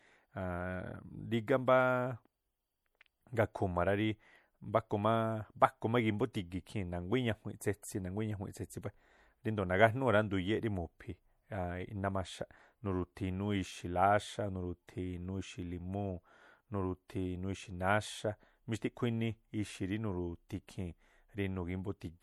rigá mbáá ngakhu̱ma̱ ra rí mbáku má igímbo̱tige̱ ikhii̱n na̱nguá i̱ñajuinꞌ tsetsi, na̱nguá i̱ñajuinꞌ tsetsi puée̱. Ríndoo̱ nagájnúu̱ rá nduyé rí mu̱phi̱ iná maxaꞌ, nuruthi inúú ixi̱ láxá, nuruthi inúú ixi̱ limúu̱|, nuruthi inúú ixi̱, mixtiꞌkhuu ini ixi̱ rí nuru̱thii̱n ikhii̱n de nugímbo̱ ti̱ge̱